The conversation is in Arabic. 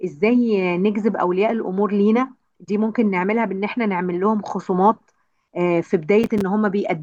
ازاي نجذب اولياء الامور لينا دي ممكن نعملها بان احنا نعمل لهم خصومات آه في بداية ان هم بيقدموا